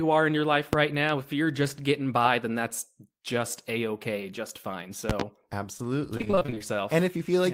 you are in your life right now. If you're just getting by, then that's just a okay, just fine. So, absolutely. Keep loving yourself. And if you feel like